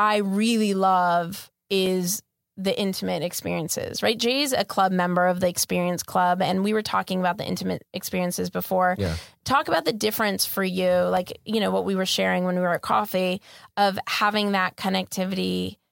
I really love is the intimate experiences, right? Jay's a club member of the Experience Club, and we were talking about the intimate experiences before. Yeah. Talk about the difference for you, like, you know, what we were sharing when we were at coffee of having that connectivity